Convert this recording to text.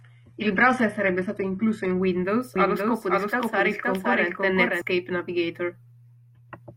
Il browser sarebbe stato incluso in Windows allo scopo di scalzare il concorrente Netscape Navigator.